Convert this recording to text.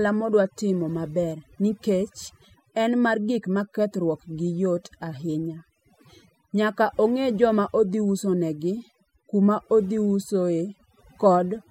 modwa timo maber nikech, en mar gik makethruok gi yot ahinya. Nyaka ong'e joma odhi uso negi, kuma odhi usoe, kod